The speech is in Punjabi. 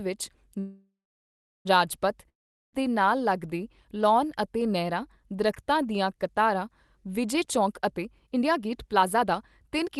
ਵਿਚ ਰਾਜਪਥ, ਦੇ ਨਾਲ ਲਗਦੇ ਲਾੱਨ ਅਤੇ ਨਹਿਰਾਂ, ਦਰਖਤਾਂ ਦੀਆਂ ਕਤਾਰਾਂ, ਵਿਜੇ ਚੌਕ ਅਤੇ ਇੰਡੀਆ ਗੇਟ ਪਲਾਜ਼ਾ ਦਾ ਤਿੰਨ